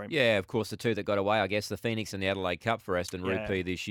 him. Yeah, of course, the two that got away, I guess, the Phoenix and the Adelaide Cup for Aston yeah. Rupee this